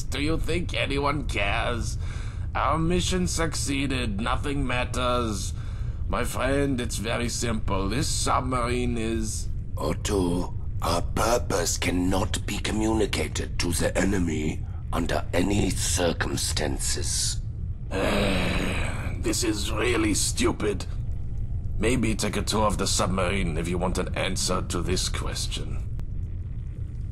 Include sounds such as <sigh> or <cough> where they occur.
do you think anyone cares? Our mission succeeded, nothing matters. My friend, it's very simple. This submarine is... Otto, our purpose cannot be communicated to the enemy under any circumstances. <sighs> this is really stupid. Maybe take a tour of the submarine if you want an answer to this question.